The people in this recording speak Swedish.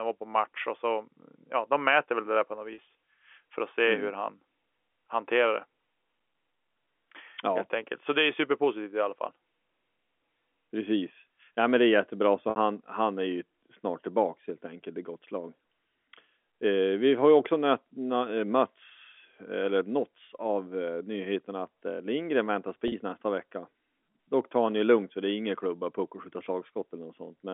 vara på match och så. Ja, de mäter väl det där på något vis för att se mm. hur han hanterar det. Ja. Helt enkelt. Så det är superpositivt i alla fall. Precis. Ja, men det är jättebra, så han, han är ju snart tillbaka helt enkelt i gott slag. Eh, vi har ju också nöt, nö, eh, mötts, eller nåtts av eh, nyheten att eh, Lindgren väntas på is nästa vecka. Dock tar han ju lugnt, så det är inga klubbar, puckelskjuta, slagskott eller något sånt.